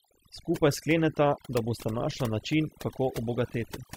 Skupaj skleneta, da bosta našla način, kako obogateti.